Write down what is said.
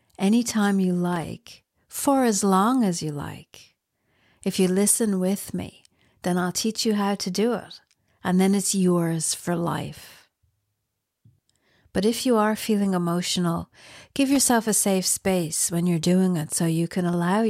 anytime you like, for as long as you like. If you listen with me, then I'll teach you how to do it. And then it's yours for life. But if you are feeling emotional, give yourself a safe space when you're doing it so you can allow